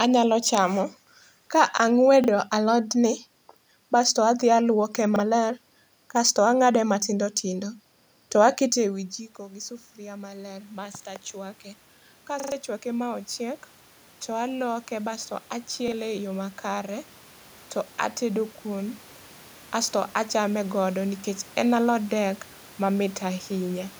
anyalo chamo ka angwedo alot ni basto adhi aluoke maler, kasto angade matindo tindo to akete e wii jiko gi sufria maler basto achwake. Kasechwake ma ochiek to aloke basto achiele e yoo makare to atedo kuon asto achame godo nikech en alot dek ma mit ahinya